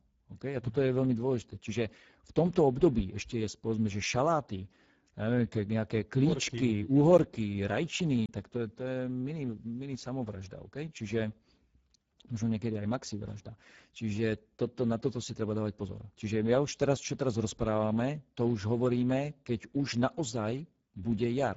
Okay? A toto je veľmi dôležité. Čiže v tomto období ešte je, povedzme, že šaláty, nejaké klíčky, úhorky, rajčiny, tak to je, to je mini, mini samovražda. Okay? Čiže možno niekedy aj maxi vražda. Čiže toto, na toto si treba dávať pozor. Čiže ja už teraz, čo teraz rozprávame, to už hovoríme, keď už naozaj bude jar,